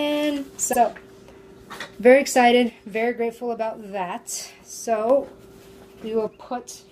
So very excited, very grateful about that. So we will put,